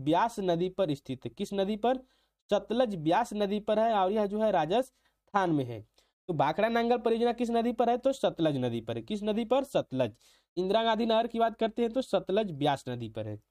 ब्यास नदी पर स्थित है किस नदी पर सतलज ब्यास नदी पर है और यह जो है राजस्थान में है तो बाकड़ा नांगल परियोजना किस नदी पर है तो सतलज नदी पर है किस नदी पर सतलज इंदिरा गांधी नहर की बात करते हैं तो सतलज ब्यास नदी पर है